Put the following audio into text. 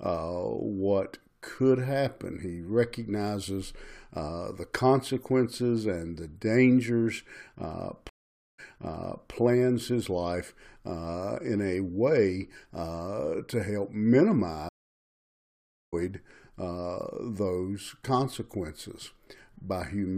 uh, what could happen. He recognizes uh, the consequences and the dangers, uh, plans his life uh, in a way uh, to help minimize avoid uh, those consequences by